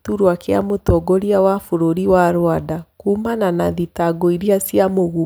turwa gĩ a mũtongoria wa bũrũri wa Rwanda kumana na thitango iria ciamũgũmĩ